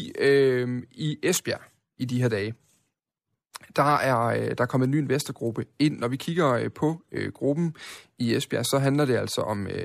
øhm, i Esbjerg i de her dage, der er, øh, der er kommet en ny investorgruppe ind. Når vi kigger øh, på øh, gruppen i Esbjerg, så handler det altså om